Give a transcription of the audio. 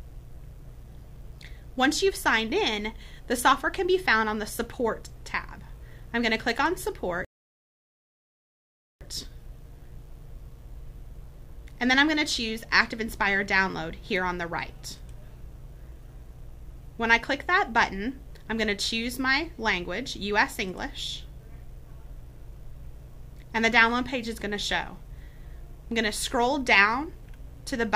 Once you've signed in, the software can be found on the support tab. I'm going to click on support and then I'm going to choose ActivInspire download here on the right. When I click that button, I'm going to choose my language, US English, and the download page is going to show. I'm going to scroll down to the